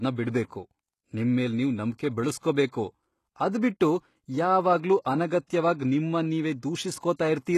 ಬಿಡ್ಬೇಕು, ನಿಮ್ಮೇಲ್ ನೀವ್ ನಂಬ್ಕೆ ಬೆಳುಸ್ಕೋಬೇಕು. ಅದ್ಬಿಟ್ಟು ಯಾವಾಗ್ಲೂ ಅನಗತ್ಯವಾಗ್ ನಿಮ್ಮನ್ ನೀವೇ ದೂಷಿಸ್ಕೊತಾ ಇರ್ತೀರಲ.